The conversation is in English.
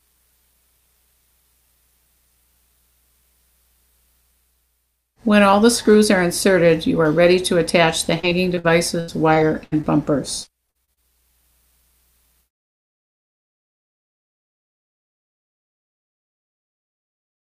When all the screws are inserted, you are ready to attach the hanging devices, wire, and bumpers.